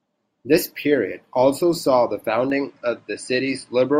This period also saw the founding of the city's Liberal